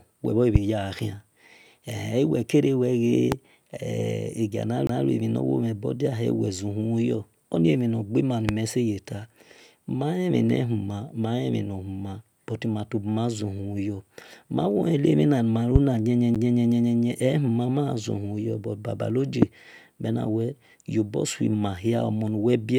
wel kere ghe wel daghe gia na lue mhi be hima wel wo zuholu yor baba nogie mel nawe riobo suma nuwe bie